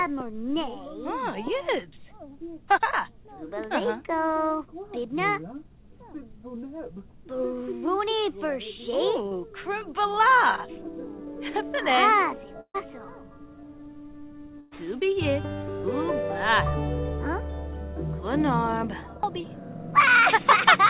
Morne, Ah, yes. Ha ha. Bibna. Bruni for shape, she? Krimbalath! Ah, c'est pas To be yix, who, Huh? Quanorb.